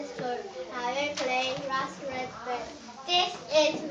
School. I will play playing Red Bed. This is